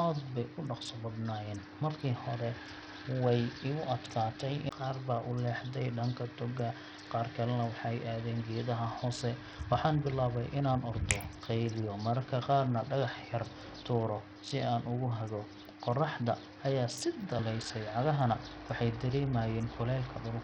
aad bay u dhaqso badanayeen. Markii hore way igu adkaatay qaar baa u leexday dhanka togga, qaar kalena waxay aadeen geedaha hoose. Waxaan bilaabay inaan ordo, qeyliyo, mararka qaarna dhagax yar tuuro si aan ugu hago. Qorraxda ayaa si daran kululeysay, cagahana waxay dareemayeen kulaylka dhulka.